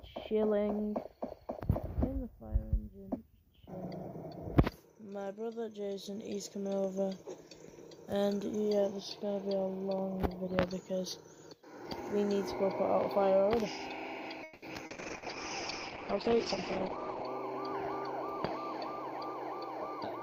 chilling. In the fire engine. My brother Jason, is coming over. And, yeah, this is going to be a long video because we need to go put out a fire already. I'll say it's on fire.